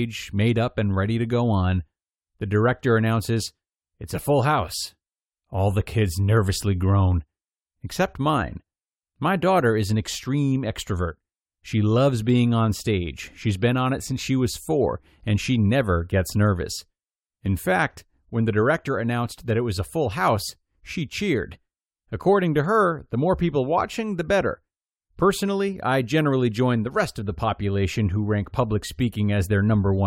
made up and ready to go on. The director announces, It's a full house. All the kids nervously groan, except mine. My daughter is an extreme extrovert. She loves being on stage. She's been on it since she was four, and she never gets nervous. In fact, when the director announced that it was a full house, she cheered. According to her, the more people watching, the better. Personally, I generally join the rest of the population who rank public speaking as their number one